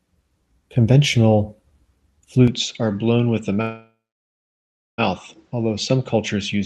Conventional flutes are blown with the mouth, although some cultures use nose flutes.